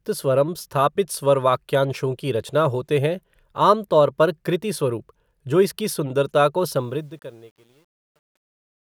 चित्तस्वरम स्थापित स्वर वाक्यांशों की रचना होते हैं, आमतौर पर कृति स्वरुप, जो इसकी सुंदरता को समृद्ध करने के लिए संलग्न होती